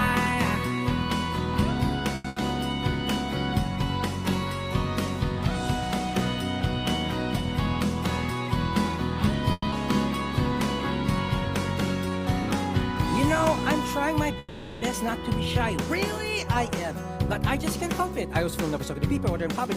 trying my best not to be shy. Really? I am. But I just can't help it. I always feel nervous talking to people, whether in public